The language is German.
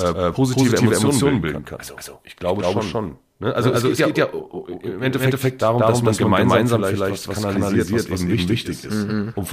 äh, positive Emotionen bilden kann. Also ich glaube schon. Ne? Also es geht ja im Endeffekt darum, dass man gemeinsam vielleicht was kanalisiert, was eben wichtig ist, mhm.